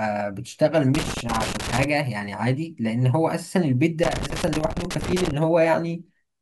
تبقى بتشتغل مش عشان حاجه يعني عادي لان هو اساسا البيت ده اساسا لوحده كفيل ان هو يعني